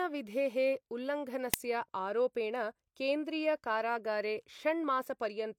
विधेः उल्लङ्घनस्य आरोपेण, केन्द्रीय कारागारे षण्मासपर्यन्तं